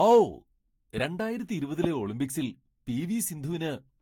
Wow , രണ്ടായിരത്തി ഇരുപതിലെ ഒളിമ്പിക്സിൽ പി.വി. സിന്ധുവിന്